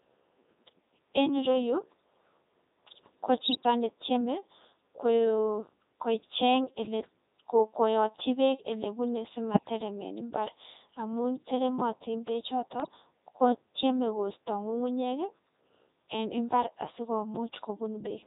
En ireyu ko chito netieme ko kocheng' ile ko koyotyi beek ilebune simaterem en mbar amun teremotin bechoton kotieme kosto ng'ung'unyek ii en mbar asikomuch kobun beek.